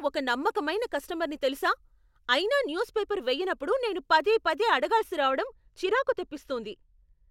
ఒక నమ్మకమైన కస్టమర్ని తెలుసా! అయినా న్యూస్పేపర్ వేయనప్పుడు నేను పదేపదే అడగాల్సిరావడం చిరాకు తెప్పిస్తూంది.